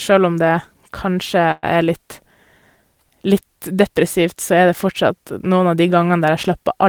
sjøl om det kanskje er litt litt depressivt, så er det fortsatt noen av de gangene der jeg slapper